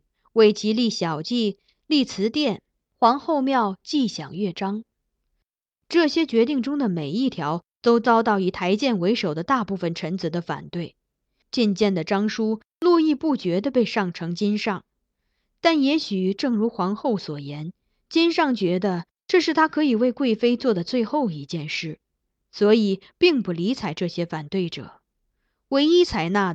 为其立小祭、立祠殿、皇后庙、祭享乐章。这些决定中的每一条，都遭到以台谏为首的大部分臣子的反对。进谏的章叔络绎不绝的被上呈金上。但也许正如皇后所言，金上觉得这是他可以为贵妃做的最后一件事，所以并不理睬这些反对者。唯一采纳